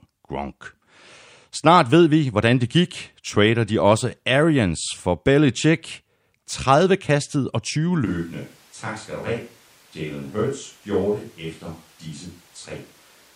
Gronk. Snart ved vi, hvordan det gik. Trader de også Arians for Belichick. 30 kastet og 20 løbende. Tak skal du have. Jalen Hurts gjorde det efter disse tre.